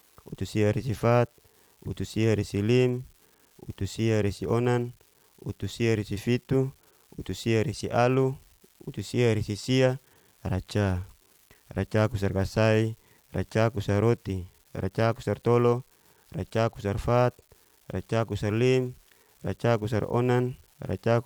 utusiaresifat, utusiaresilim, utusiaresionan. utusiaresifitu, utusiaresialu, utusiaresisia, racakuraskasai, racakusarroti. racakusartolu, racakusarfat, racakusarlim, racakusaronan.